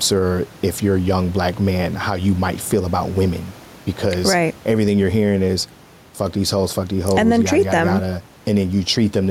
or if you're a young black man, how you might feel about women. Because right. everything you're hearing is fuck these hoes, fuck these hoes, and then yada, treat yada, them. Yada, and then you treat them